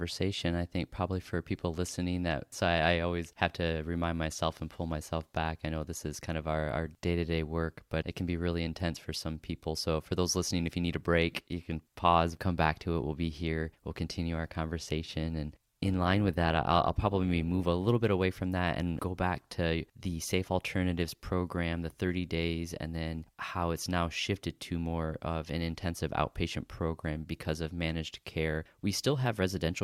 conversation. I think probably for people listening, that so I, I, always have to remind myself and pull myself back. I know this is kind of our, our day-to-day work, but it can be really intense for some people. So for those listening, if you need a break, you can pause, come back to it. We'll be here. We'll continue our conversation, and in line with that, I'll, I'll, probably move a little bit away from that and go back to the Safe Alternatives program, the 30 days, and then how it's now shifted to more of an intensive outpatient program because of managed care. We still have residential